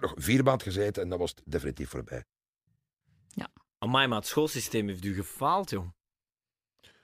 nog vier maanden gezeten en dat was het definitief voorbij. Ja. Amai, maar het schoolsysteem heeft u gefaald, joh.